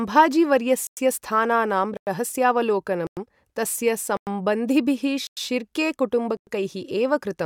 सम्भाजीवर्यस्य स्थानानां रहस्यावलोकनं तस्य सम्बन्धिभिः शिर्के कुटुम्बकैः एव कृतम्,